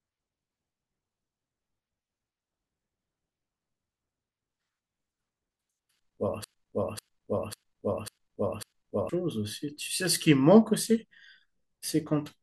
Bah, choses aussi. Tu sais ce qui manque aussi? C'est qu'on te